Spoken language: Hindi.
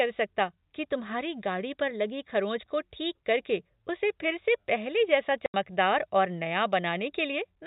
कर सकता कि तुम्हारी गाड़ी पर लगी खरोंच को ठीक करके उसे फिर से पहले जैसा चमकदार और नया बनाने के लिए